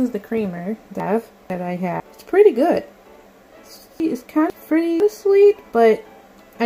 is the creamer that I have. It's pretty good. Pretty, is kind of sweet, but I